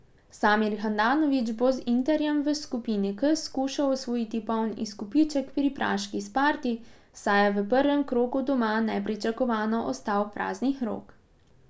Samir Handanović bo z Interjem v skupni K skušal osvojiti poln izkupiček pri praški Sparti, saj je v prvem krogu doma nepričakovano ostal praznih rok.